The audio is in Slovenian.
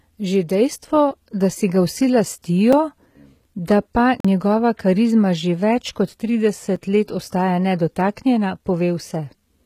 Že dejstvo, da si ga vsi lastijo, da pa njegova karizma že več kot trideset let ostaja nedotaknjena, pove vse.